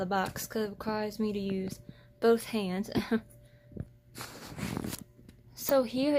the box because it requires me to use both hands. so here